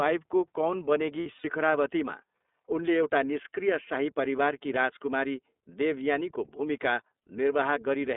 फाइबको कौन बनेगी शिखरावतीमा उनले एउटा निष्क्रिय शाही परिवारकी राजकुमारी देवयानीको भूमिका निर्वाह गरिरहेकी